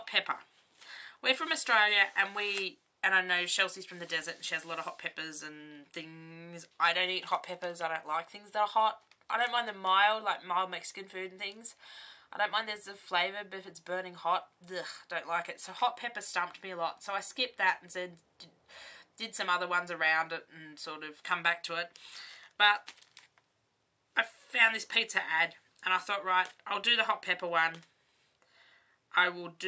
pepper. We're from Australia and we and I know Chelsea's from the desert and she has a lot of hot peppers and things. I don't eat hot peppers. I don't like things that are hot. I don't mind the mild, like mild Mexican food and things. I don't mind there's a flavour, but if it's burning hot, ugh, don't like it. So hot pepper stumped me a lot. So I skipped that and said, did some other ones around it and sort of come back to it. But I found this pizza ad and I thought, right, I'll do the hot pepper one. I will